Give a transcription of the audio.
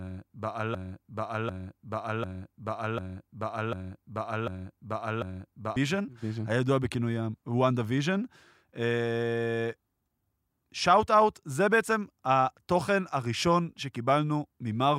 ובעלה ויז'ן, הידוע בכינויה וונדה ויז'ן. שאוט אאוט, זה בעצם התוכן הראשון שקיבלנו ממרוויל